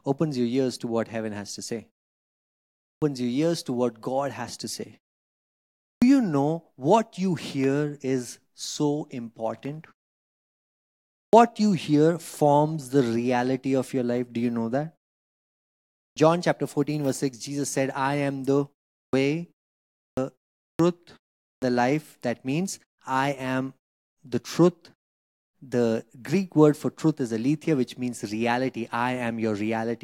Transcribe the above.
opens your ears to what heaven has to say, opens your ears to what God has to say. you know what you hear is so important? What you hear forms the reality of your life. Do you know that? John chapter 14, verse 6, Jesus said, I am the way, the truth, the life. That means I am the truth. The Greek word for truth is aletheia, which means reality. I am your reality.